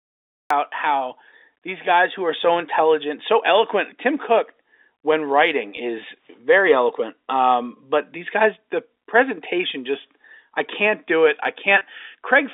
out how these guys who are so intelligent, so eloquent. Tim Cook, when writing, is very eloquent. Um, but these guys, the presentation just, I can't do it. I can't. Craig